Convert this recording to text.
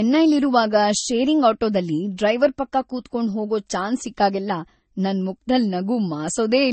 ಚೆನ್ನೈಲಿರುವಾಗ sharing ಆಟೋದಲ್ಲಿ driver ಪಕ್ಕ ಕೂತ್ಕೊಂಡ್ ಹೋಗೋ ಚಾನ್ಸ್‌ ಸಿಕ್ಕಾಗ್ಲೆಲ್ಲ ನನ್‌ ಮುಖ್ದಲ್ ನಗು ಮಾಸೋದೇ